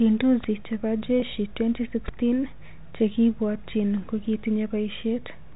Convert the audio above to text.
Pinduzi chepo jeshi 2016 chekipution kokitinye paishet